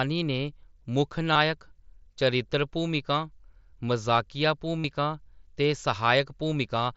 ने मुक्ख नायक, चरित्तर भूमिकां, मजाकिया भूमिकां ते सहायक भूमिकां